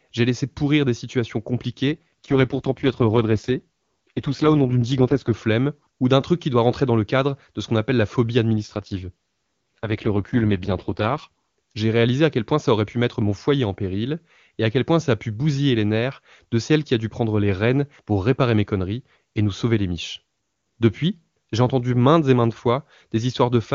J'ai laissé pourrir des situations compliquées qui auraient pourtant pu être redressées, et tout cela au nom d'une gigantesque flemme ou d'un truc qui doit rentrer dans le cadre de ce qu'on appelle la phobie administrative. Avec le recul, mais bien trop tard, j'ai réalisé à quel point ça aurait pu mettre mon foyer en péril, et à quel point ça a pu bousiller les nerfs de celle qui a dû prendre les rênes pour réparer mes conneries et nous sauver les miches. Depuis, j'ai entendu maintes et maintes fois des histoires de